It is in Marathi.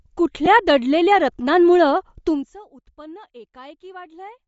कुठल्या दडलेल्या रत्नांमुळं तुमचं उत्पन्न एकाएकी वाढलंय?